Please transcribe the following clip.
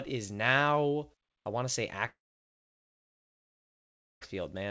is now, I want to say Acrisure Field, man.